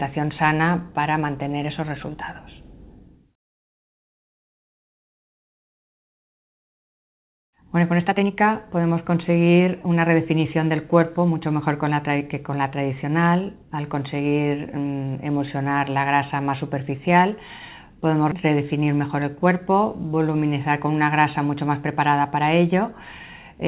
sana para mantener esos resultados. Bueno, con esta técnica podemos conseguir una redefinición del cuerpo mucho mejor con que con la tradicional, al conseguir mm, emulsionar la grasa más superficial, podemos redefinir mejor el cuerpo, voluminizar con una grasa mucho más preparada para ello,